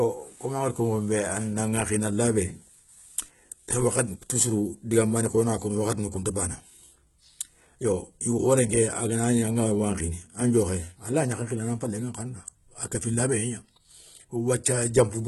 Yo koma angada ko mokhon bé nan ŋankhi na labé, ey wa khadi toussourou digan bané wona koŋo wakhati ni kounta bana, yo yougou khoren ké aganagni anga na daga wankhi an diokhé a laya gnakhé nkhili a na npalé ŋankhanda nda a kéfini labéyé gna, ou wathia dianpou